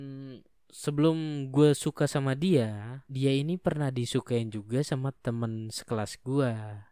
sebelum gue suka sama dia dia ini pernah disukain juga sama temen sekelas gua